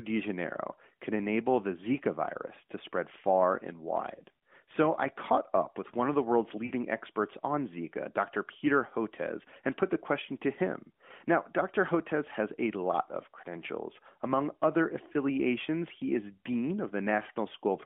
de Janeiro could enable the Zika virus to spread far and wide. So I caught up with one of the world's leading experts on Zika, Dr. Peter Hotez, and put the question to him. Now, Dr. Hotez has a lot of credentials. Among other affiliations, he is Dean of the National School of